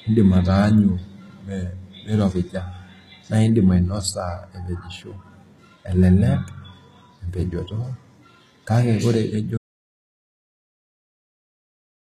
naa iidim ainosa elelek empejeto kake eejjo